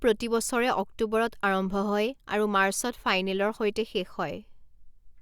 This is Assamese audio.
প্ৰতি বছৰে অক্টোবৰত আৰম্ভ হয় আৰু মাৰ্চত ফাইনেলৰ সৈতে শেষ হয়।